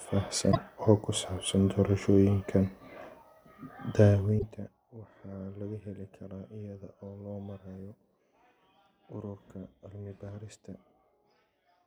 faahfaahsan oo ku saabsan doorashooyinkan daawaynta waxaa laga heli karaa iyada oo loo marayo Ururka Cilmi-baarista